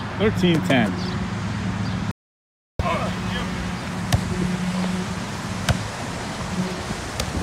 Thirteen ten.